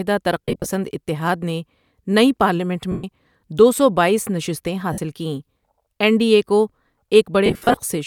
ترقی پسند اتحاد نے نئی پارلیمنٹ میں دو سو بایس نشستیں حاصل کیں، این ڈی اے کو ایک بڑے فرق سے